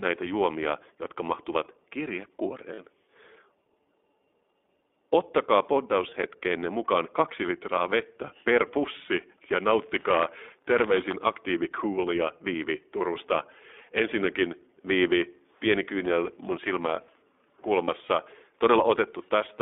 näitä juomia, jotka mahtuvat kirjekuoreen. Ottakaa poddaushetkeenne mukaan kaksi litraa vettä per pussi ja nauttikaa terveisin aktiivi kuulia Viivi Turusta. Ensinnäkin Viivi, pieni kyynel mun silmä kulmassa, todella otettu tästä,